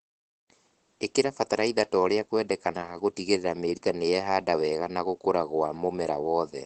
Ĩkĩra bataraitha torĩa kwendekana gutigĩrĩra mĩrita niyehanda wega na gũkũra gwa mũmera wothe